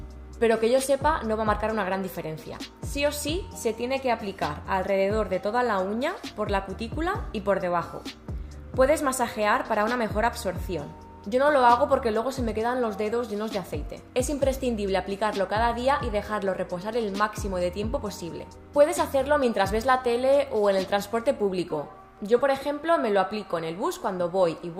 pero que yo sepa no va a marcar una gran diferencia. Sí o sí se tiene que aplicar alrededor de toda la uña, por la cutícula y por debajo. Puedes masajear para una mejor absorción. Yo no lo hago porque luego se me quedan los dedos llenos de aceite. Es imprescindible aplicarlo cada día y dejarlo reposar el máximo de tiempo posible. Puedes hacerlo mientras ves la tele o en el transporte público, yo, por ejemplo, me lo aplico en el bus cuando voy y